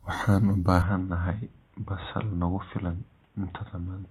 Waxaan u baahanahay basal nagu filan cuntada maanta.